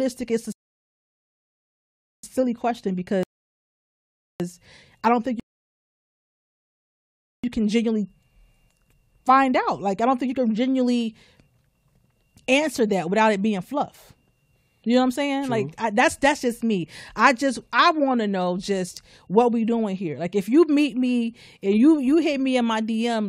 it's a silly question because I don't think you can genuinely find out. Like I don't think you can genuinely answer that without it being fluff. You know what I'm saying? True. Like I, that's that's just me. I just I want to know just what we doing here. Like if you meet me and you you hit me in my DM